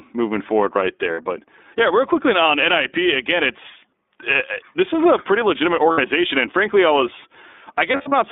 moving forward right there. But yeah, real quickly on NIP, again, it's uh, this is a pretty legitimate organization, and frankly, I was, I guess, I'm not